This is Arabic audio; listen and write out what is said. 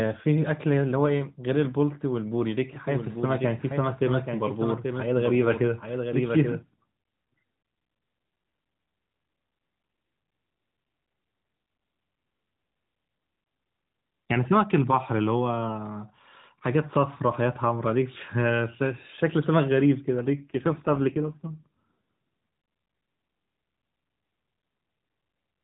في أكل اللي هو ايه غير البولتي والبوري ليك حاجة في السمك يعني في سمك تقريبا اسمه بربور حاجات غريبة كده ليك فيها يعني سمك البحر اللي هو حاجات صفرا حاجات حمرا ليك في... في شكل سمك غريب كده ليك شفت قبل كده أصلا